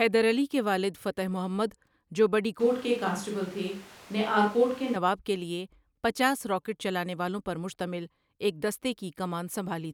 حیدر علی کے والد فتح محمد، جو بڈیکوٹ کے کانسٹیبل تھے، نے آرکوٹ کے نواب کے لیے پچاس راکٹ چلانے والوں پر مشتمل ایک دستے کی کمان سنبھالی